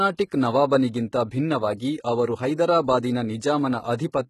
Carnatic ನವಾಬನಿಗಿಂತ ಭಿನ್ನವಾಗಿ, ಅವರು ಹೈದರಾಬಾದಿನ ನಿಜಾಮನ